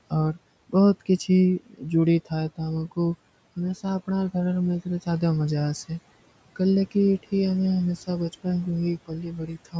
ଔର ବହୁତ କିଛୀ ଜୁଡୀ ଥାଏ, ତୋ ଆମାର କୋ ହମେସା ଅପନାର କରେଂ, ହମେସା ଜ୍ଯାଦା ମଜା ହୈସେ। କଲକୀ ଇଠୀ ହମେଂ ହମେସା ବଚ୍ପନ ତୋ ହୀ ପଢଲୀ ବଡୀ ଥାଓ,